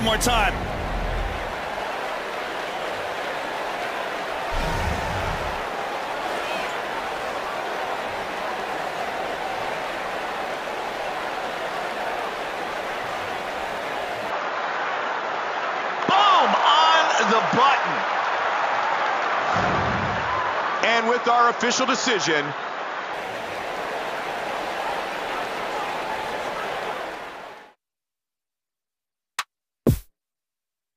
more time. the button. And with our official decision,